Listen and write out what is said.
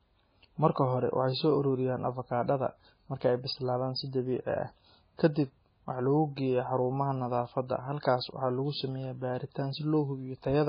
Marka hore, waxay soo ururiyaan avokadada marka ay bislaadaan si dabiici ah. Kadibna waxaa lagu geeyaa xarumaha nadaafadda. Halkaas waxaa lagu sameeyaa baaritaan si loo hubiyo tayada